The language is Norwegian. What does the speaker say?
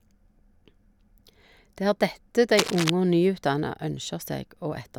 Det er dette dei unge og nyutdanna ønskjer seg og